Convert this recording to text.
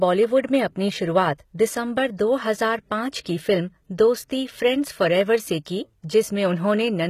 बॉलीवुड में अपनी शुरुआत दिसंबर दो हजार पाँच की फिल्म, दोस्ती फ्रेंड्स फॉरएवर से की जिसमें उन्होंने